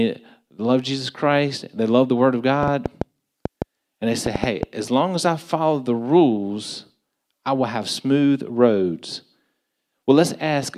mean, love Jesus Christ, they love the Word of God, and they say, hey, as long as I follow the rules, I will have smooth roads. Well, let's ask